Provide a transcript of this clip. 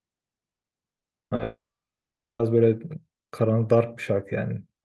Yani biraz böyle karanlık dark bir şarkı yani